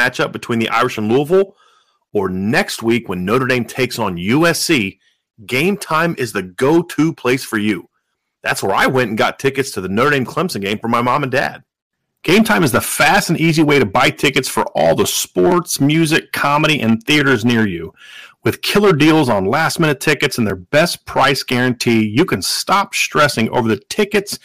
matchup between the Irish and Louisville, or next week when Notre Dame takes on USC, Game Time is the go to place for you. That's where I went and got tickets to the Notre Dame Clemson game for my mom and dad. Game Time is the fast and easy way to buy tickets for all the sports, music, comedy, and theaters near you. With killer deals on last minute tickets and their best price guarantee, you can stop stressing over the tickets